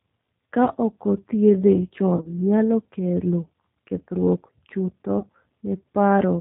Ka okothiedhe chon nyalo kelo kethruok chutho ne paro